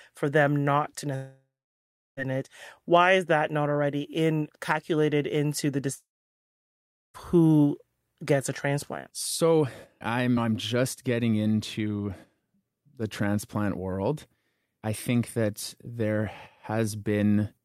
for them not to within it. Why is that not already in calculated into the decision who gets a transplant? So I'm I'm just getting into the transplant world. I think that there has been